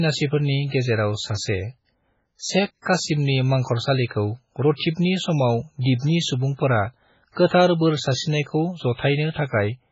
सन्यासिफोरनि गेजेराव सासे, शेख कासिमनि मंखरसालिखौ रथीबनि समाव दिपनि सुबुंफोरा गोथार बोर सारस्रिनायखौ जाथायनो थाखाय